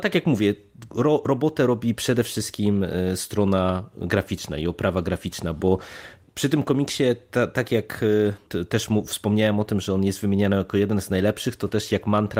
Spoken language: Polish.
tak jak mówię, ro, robotę robi przede wszystkim e, strona graficzna i oprawa graficzna, bo przy tym komiksie, ta, tak jak y, też wspomniałem o tym, że on jest wymieniany jako jeden z najlepszych, to też jak mantra